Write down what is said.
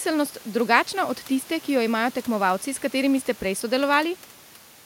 miselnost drugačna od tiste, ki jo imajo tekmovalci, s katerimi ste prej sodelovali?